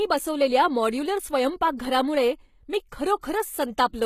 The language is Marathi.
बसवलेल्या मॉड्यूलर स्वयंपाकघरामुळे मी खरोखरच संतापलोय.